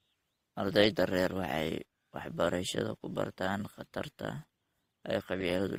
Ardeyda rer waxay waxbarshada ku bartaan khatarta ay qabyaaladdu